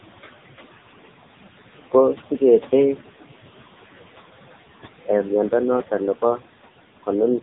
ko siketer miando noton nebo konun